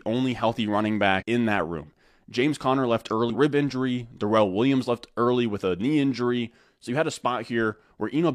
only healthy running back in that room. James Conner left early rib injury. Darrel Williams left early with a knee injury. So you had a spot here where Eno